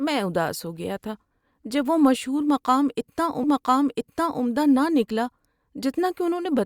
‏میں اداس ہو گیا تھا جب وہ مشہور مقام اتنا عمدہ نہ نکلا جتنا کہ انہوں نے